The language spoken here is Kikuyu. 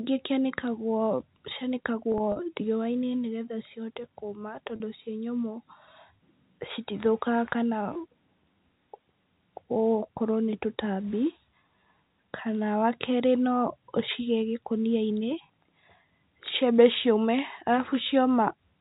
maingĩ kĩanĩkagwo, cianĩkagwo riũa-inĩ nĩgetha cihote kũũma, tondũ ciĩ nyũmũ , citithũkaga kana gũkorwo nĩ tũtambi, kana wa kerĩ no ũcige ngĩkũnia-inĩ ciambe ciũme , arabu cioma